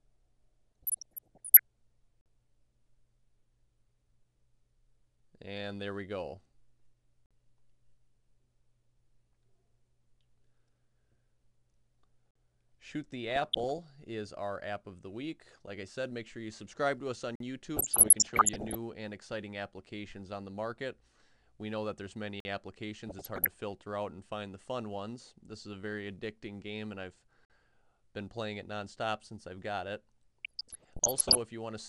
and there we go Shoot the Apple is our app of the week. Like I said, make sure you subscribe to us on YouTube so we can show you new and exciting applications on the market. We know that there's many applications. It's hard to filter out and find the fun ones. This is a very addicting game and I've been playing it nonstop since I've got it. Also, if you want to